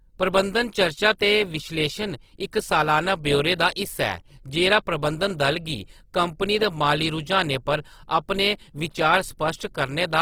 प्रबंधन चर्चा ते विश्लेशन इक सालाना ब्यौरे दा हिस्सा ऐ जेह्‌‌ड़ा प्रबंधन दल गी कंपनी दे माली रुझानें पर अपने बिचार स्पश्ट करने